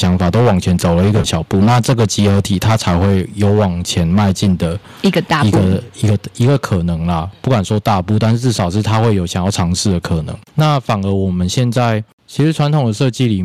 想法，都往前走了一个小步，那这个集合体它才会有往前迈进的一个大一个一个一个可能啦。不敢说大步，但是至少是他会有想要尝试的可能。那反而我们现在其实传统的设计里